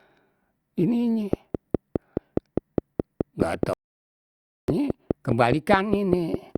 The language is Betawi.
ini nih, nggak istilahnye kebalikannye nih